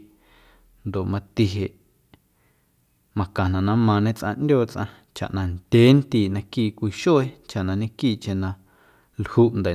ndoꞌ mati jeꞌ macaⁿnaꞌ na nmaaⁿñe tsꞌaⁿ ꞌndyoo tsꞌaⁿ chaꞌ na ndyee ndiiꞌ naquiiꞌ cwii xuee chaꞌ na ñequiiꞌcheⁿ na ljuꞌ